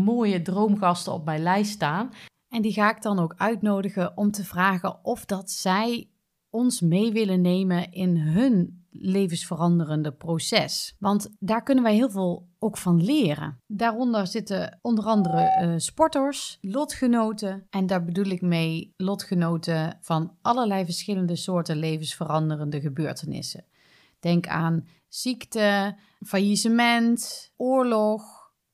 mooie droomgasten op mijn lijst staan. En die ga ik dan ook uitnodigen om te vragen of dat zij ons mee willen nemen in hun levensveranderende proces. Want daar kunnen wij heel veel ook van leren. Daaronder zitten onder andere eh, sporters, lotgenoten. En daar bedoel ik mee lotgenoten van allerlei verschillende soorten levensveranderende gebeurtenissen. Denk aan ziekte, faillissement, oorlog.